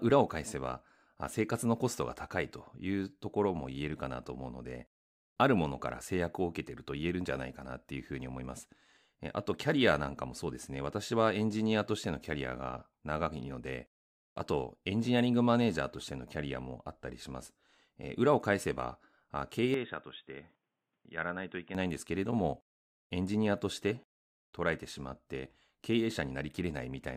裏を返せば、生活のコストが高いというところも言えるかなと思うので、あるものから制約を受けてると言えるんじゃないかなっていうふうに思います。えあとキャリアなんかもそうですね。私はエンジニアとしてのキャリアが長いので、あとエンジニアリングマネージャーとしてのキャリアもあったりします。え裏を返せばあ、経営者としてやらないといけないんですけれども、エンジニアとして捉えてしまって、経営者になりきれないみたい